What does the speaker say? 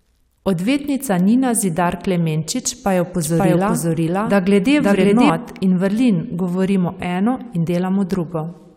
Odvetnica Nina Zidar Klemenčič pa je opozorila, da glede vrednot in vrlin govorimo eno in delamo drugo.